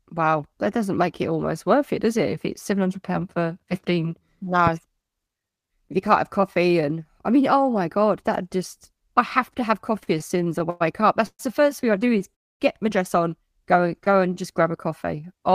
Wow, that doesn't make it almost worth it, does it? If it's seven hundred pound for fifteen, no. If you can't have coffee, and I mean, oh my god, that just I have to have coffee as soon as I wake up. That's the first thing I do is get my dress on, go go and just grab a coffee,